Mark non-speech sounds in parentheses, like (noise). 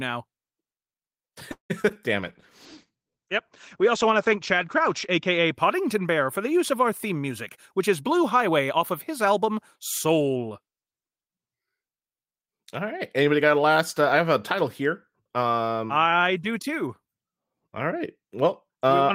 now. (laughs) Damn it. Yep. We also want to thank Chad Crouch, aka Poddington Bear, for the use of our theme music, which is Blue Highway off of his album Soul. All right. Anybody got a last? Uh, I have a title here. Um, I do too. All right. Well, uh,